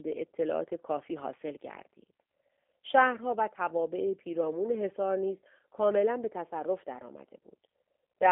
اطلاعات کافی حاصل گردید. شهرها و توابع پیرامون حصار نیز کاملا به تصرف درآمده بود. به